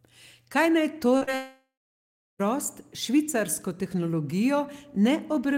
Kaj naj torej preprost, s švicarsko tehnologijo